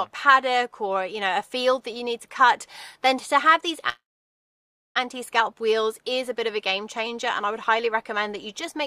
got paddock or, you know, a field that you need to cut, then to have these anti-scalp wheels is a bit of a game changer. And I would highly recommend that you just make